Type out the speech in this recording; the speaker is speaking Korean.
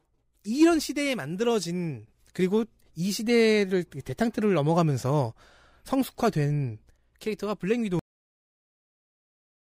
이런 시대에 만들어진 그리고 이 시대를 대탕트를 넘어가면서 성숙화된 캐릭터가 블랙 위도우입니다.